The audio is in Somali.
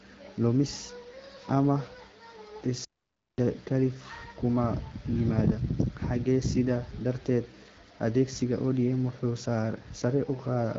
lumis ama is khilaaf ku yimaada xogaha. Sidaa darteed, adeegsigga ODM wuxuu sare u qaadaa